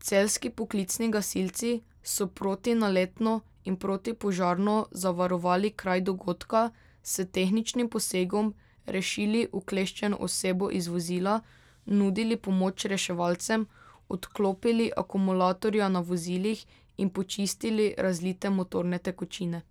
Celjski poklicni gasilci so protinaletno in protipožarno zavarovali kraj dogodka, s tehničnim posegom rešili ukleščeno osebo iz vozila, nudili pomoč reševalcem, odklopili akumulatorja na vozilih in počistili razlite motorne tekočine.